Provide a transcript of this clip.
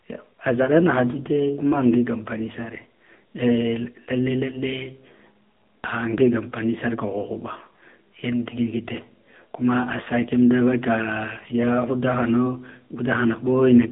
ya za zaduna da ube kuma ngig ana ani sare eh lalle ah ngig ampani sar ka ghubg huɓa yan digid gite kuma a sa kiyam da vaka ya udahano udana mbo ina